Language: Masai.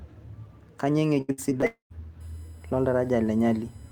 kainyoo engejuk sidai le oldaraja le nyali